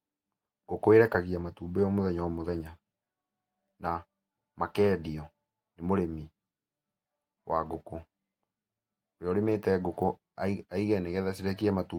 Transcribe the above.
ngũkũ ĩrekagia matumbĩ o mũthenya o mũthenya, na makendio nĩ mũrĩmi wa ngũkũ, ũrĩa ũrĩmĩte ngũkũ aige nĩgetha cirekie matumbĩ